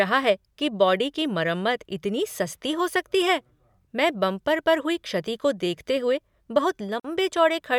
रहा है कि बॉडी की मरम्मत इतनी सस्ती हो सकती है! मैं बंपर पर हुई क्षति को देखते हुए बहुत लंबे चौड़े खर्च